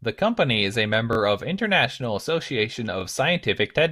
The company is a member of International Association of Scientific, Technical,